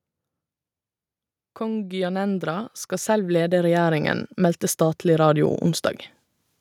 Kong Gyanendra skal selv lede regjeringen, meldte statlig radio onsdag.